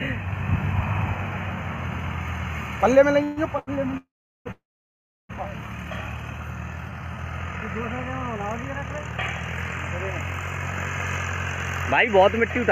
पल्ले में लेंगे पल्ले में लिफ्ट भाई बहुत मिट्टी उठा